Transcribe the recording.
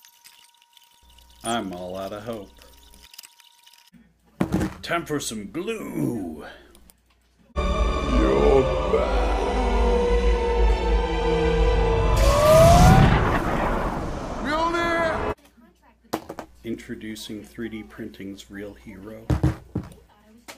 I'm all out of hope. Time for some glue! You're Introducing 3D Printing's real hero.